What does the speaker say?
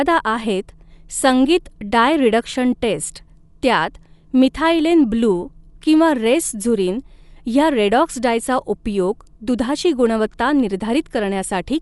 आहेत संगीत dye reduction test त्यात मिथाइलेन ब्लू किंवा रेसझूरिन ह्या रेडॉक्स डायचा उपयोग दुधाची गुणवत्ता निर्धारित करण्यासाठी